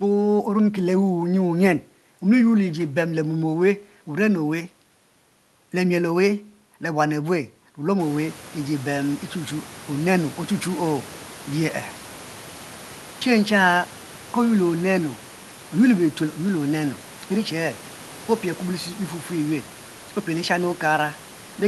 kpoo owmki le wuyin mi yuor leji be le miel oweh le buan abue le wuren oweh le miel oweh le wuluom oweh bem ncho chu onenu ochu chu o' ye e' ki nchu oyale onenu yuor le bitue yuor le onnu iri che opie akubo le ifufu yue opie lishani okara